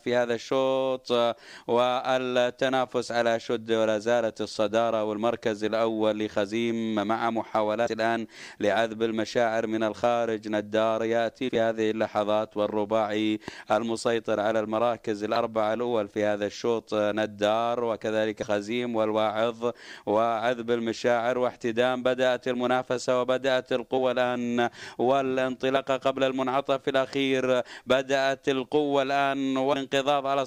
في هذا الشوط والتنافس على شد ولا زالت الصدارة والمركز الأول لخزيم مع محاولات الآن لعذب المشاعر من الخارج ندار يأتي في هذه اللحظات والرباعي المسيطر على المراكز الأربعة الأول في هذا الشوط ندار وكذلك خزيم والواعظ وعذب المشاعر واحتدام بدأت المنافسة وبدأت القوة الآن والانطلاقة قبل المنعطف الأخير بدأت القوة الآن والانقضاض على